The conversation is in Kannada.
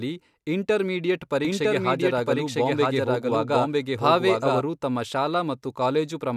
ಇಂಟರ್ಮೀಡಿಯೇಟ್ ಪರೀಕ್ಷೆಗೆ ಹಾಜರಾಗಲು ಬಾಂಬೆಗೆ ಹೋಗುವಾಗ, ಭಾವೆ ಅವರು ತಮ್ಮ ಶಾಲಾ ಮತ್ತು ಕಾಲೇಜು